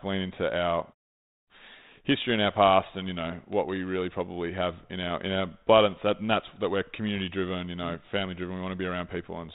lean into our history in our past and you know what we really probably have in our in our blood and, that, and that's that we're community driven you know family driven we want to be around people and